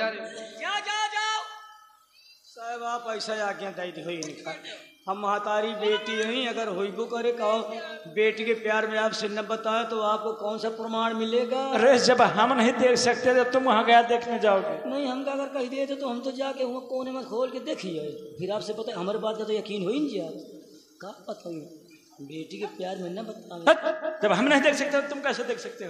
जा रही हूँ साहब आप ऐसा आज्ञा दाई नहीं इनका हम महातारी बेटी हैं अगर होइबो करे कहो बेटी के प्यार में आप न बताए तो आपको कौन सा प्रमाण मिलेगा अरे जब हम नहीं देख सकते जब तो तुम वहाँ गया देखने जाओगे नहीं हम अगर कह दिए थे तो हम तो जाके वहाँ कोने में खोल के देखिए फिर आपसे पता हमारे बात का तो यकीन हो ही नहीं जाए का पता बेटी के प्यार में न बता जब हम नहीं देख सकते तो तुम कैसे देख सकते